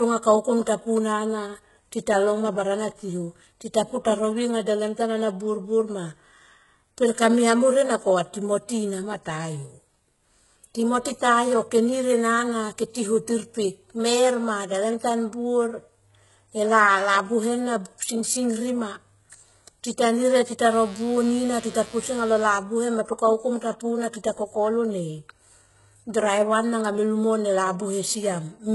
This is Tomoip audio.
tonga kaukum ta po nana ti ta long ma barana ti ho. Tita pu ta rovie delem tan ana buor buor ma per kami amor ena ko atimo ti nama nga tayo. Timot, tayo ke nir ena na ke ti ho ketir pek mer ma delem ntan buor, e labuhe na sing ri ma. Tita nir ena tita no buo ni na tita posie ngalo labuhe. Mo to kaukum tita pu na tita kokolo ne driva na me lungom labuhe siam